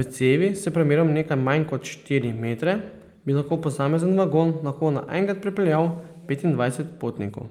cevi s premerom nekaj manj kot štiri metre, bi lahko posamezen vagon lahko naenkrat prepeljal petindvajset potnikov.